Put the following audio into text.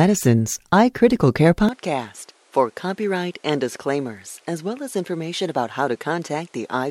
Medicine's iCritical Care podcast. For copyright and disclaimers, as well as information about how to contact the